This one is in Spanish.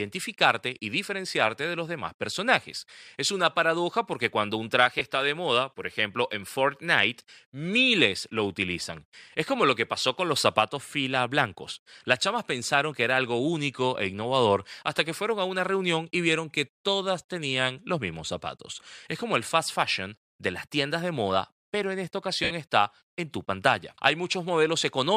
identificarte y diferenciarte de los demás personajes. Es una paradoja porque cuando un traje está de moda, por ejemplo en Fortnite, miles lo utilizan. Es como lo que pasó con los zapatos fila blancos. Las chamas pensaron que era algo único e innovador hasta que fueron a una reunión y vieron que todas tenían los mismos zapatos. Es como el fast fashion de las tiendas de moda pero en esta ocasión está en tu pantalla. Hay muchos modelos económicos